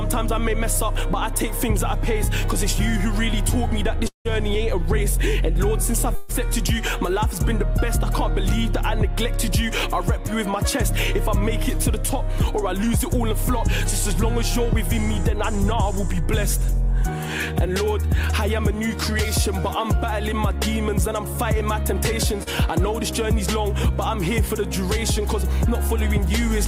sometimes I may mess up, but I take things at a pace. Cause it's you who really taught me that this journey ain't a race. And Lord, since I've accepted you, my life has been the best. I can't believe that I neglected you. I rep you with my chest. If I make it to the top or I lose it all and flop, just as long as you're with be me, then I know I will be blessed. And Lord, I am a new creation, but I'm battling my demons and I'm fighting my temptations. I know this journey's long, but I'm here for the duration. Cause not following you is